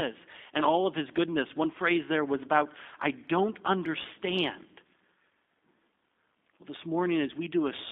is and all of his goodness. One phrase there was about, I don't understand. Well, this morning, as we do a